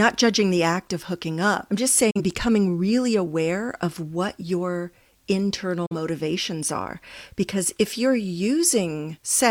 not judging the act of hooking up. I'm just saying becoming really aware of what your internal motivations are. Because if you're using